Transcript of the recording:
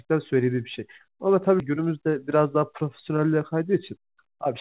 söylediği bir şey. Ama tabii günümüzde biraz daha profesyonelliğe kaydığı için abi